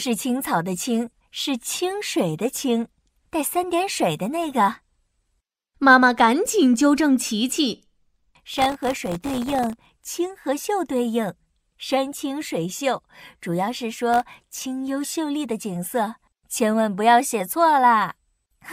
是青草的青，是清水的清，带三点水的那个。妈妈赶紧纠正琪琪。山和水对应，清和秀对应，山清水秀，主要是说清幽秀丽的景色，千万不要写错了。呵